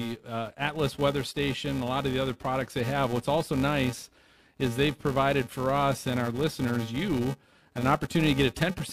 the uh, Atlas weather station, a lot of the other products they have. What's also nice is they've provided for us and our listeners, you, an opportunity to get a 10%